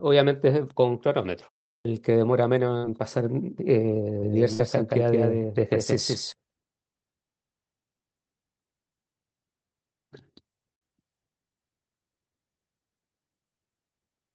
obviamente, es con cronómetro, el que demora menos en pasar eh, diversas cantidades de, ejercicios.